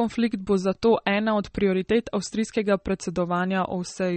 konflikt bo zato ena od prioritet avstrijskega predsedovanja Ovseju.